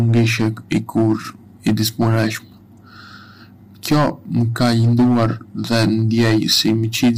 ngë ishe kurrë i disponueshëm. Kjo më ka lënduar, dhe ndiej se miçësia